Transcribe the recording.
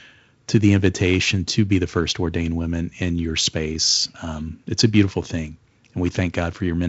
to the invitation to be the first ordained women in your space. Um, it's a beautiful thing, and we thank God for your